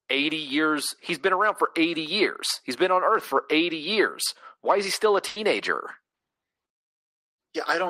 80 years. He's been around for 80 years. He's been on Earth for 80 years. Why is he still a teenager? Yeah, I don't